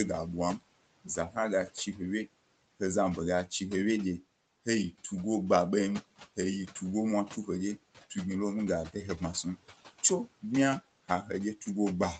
ga bwani, za hna ga chi he wye, he zanḃe ga chi he wye dye he oyi tugo gba beyin he tugo mwamwa tu he dye tungnilo mi ga de he bansnusu, tso bmya he dye tugo gba,